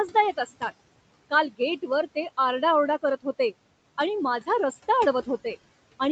त्रासदायक असतात. काल गेटवर ते आरडाओरडा करत होते आणि माझा रस्ता अडवत होते आणि